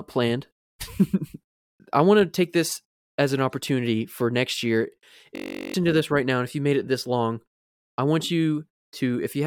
planned. I want to take this as an opportunity for next year. listening to this right now, and if you made it this long, I want you to, if you